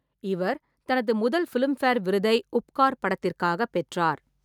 இவர் தனது முதல் ஃபிளிம்ஃபேர் விருதை உப்கார் படத்திற்காகப் பெற்றார்.